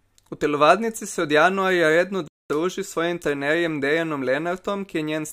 V telovadnici se od januarja redno druži s svojim trenerjem Dejanom Lenartom, ki je njen